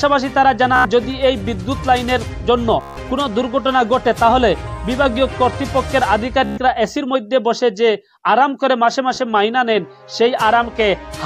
পাশাপাশি তারা জানান যদি এই বিদ্যুৎ লাইনের জন্য কোনো দুর্ঘটনা ঘটে তাহলে বিভাগীয় কর্তৃপক্ষের আধিকারিকরা এসির মধ্যে বসে যে আরাম করে মাসে মাসে মাইনা নেন সেই আরামকে